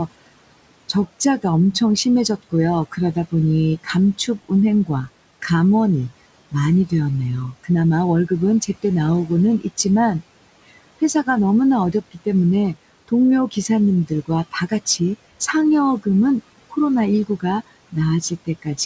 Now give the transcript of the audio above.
적자가 엄청 심해졌고요. 그러다 보니 감축 운행과 감원이 많이 되었네요. 그나마 월급은 제때 나오고는 있지만 회사가 너무나 어렵기 때문에 동료 기사님들과 다 같이 상여금은 코로나19가 나아질 때까지